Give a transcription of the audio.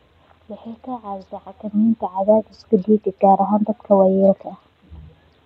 Waxay ka caawisaa xakamaynta cadaadiska dhiigga, gaar ahaan dadka waayeelka ah.